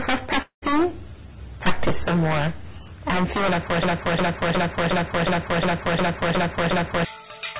of practicing, practice some more. I'm a Porta